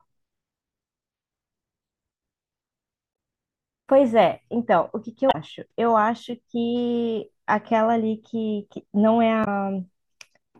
pois é. Então, o que que acho? Eu acho que aquela ali que, que não é a